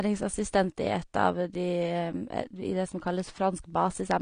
læringsassistent i et av de i det som kalles fransk basisemne